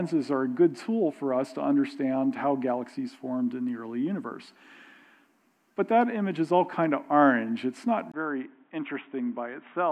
lenses are a good tool for us to understand how galaxies formed in the early universe. But that image is all kind of orange. It's not very interesting by itself,